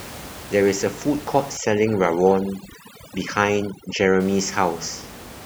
There IS A Food Court Selling Rawon behind Jereme's House